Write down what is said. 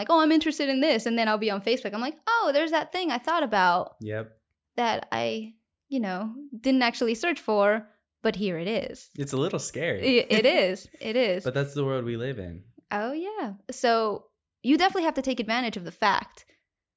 like, oh, I'm interested in this. And then I'll be on Facebook. I'm like, oh, there's that thing I thought about. Yep. That I, you know, didn't actually search for but here it is. It's a little scary. it is. It is. but that's the world we live in. Oh yeah. So you definitely have to take advantage of the fact